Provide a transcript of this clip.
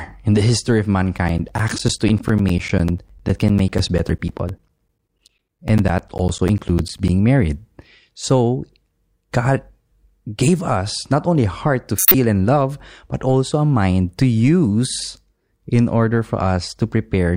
in the history of mankind access to information that can make us better people. And that also includes being married. So God gave us not only a heart to feel and love, but also a mind to use in order for us to prepare